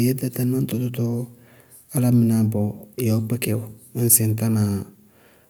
yɛ ɖaɖa náñtɔnɩŋɛ tɔɔ álámɩnáá bɔyɛ ɔɔ kpɛkɩ ɔɔ, ñŋsɩ ŋ tána